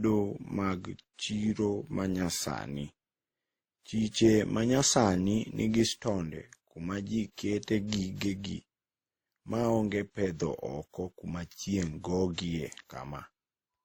mag chiro ma nyasani. Chiche ma nyasani nigi stonde kuma ji kete gige gi ma onge pedho oko kuma chieng' gogie kama.